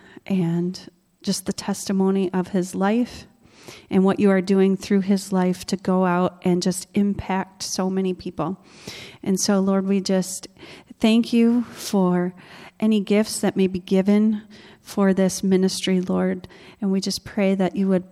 and just the testimony of his life and what you are doing through his life to go out and just impact so many people. And so, Lord, we just thank you for any gifts that may be given for this ministry, Lord. And we just pray that you would